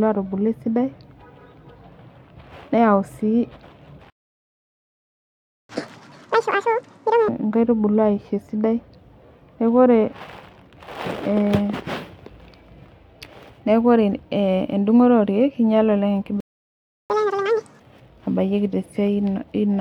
aatubulu esidai neyau sii laishu ashuu meitoki inkaitubulu aisho esidai. Neaku ore eeh neaku ore eh endung'ore olkeek einyala oleng' enkibelekenyata oloing'ang'e nabayieki tesiai eina